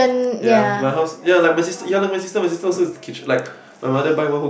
ya my house ya like my sister ya lah my sister my sister also catch like my mother buy one whole